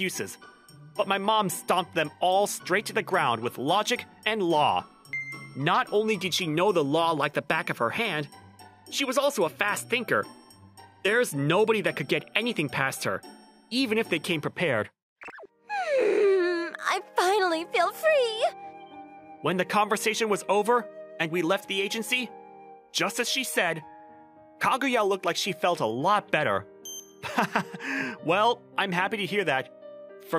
excuses, but my mom stomped them all straight to the ground with logic and law. Not only did she know the law like the back of her hand, she was also a fast thinker there's nobody that could get anything past her, even if they came prepared. Hmm, I finally feel free! When the conversation was over and we left the agency, just as she said, Kaguya looked like she felt a lot better. well, I'm happy to hear that. From